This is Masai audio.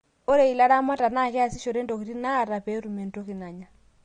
ore ilaramata naa keyasishore intokitin naata pee etum entoi nanya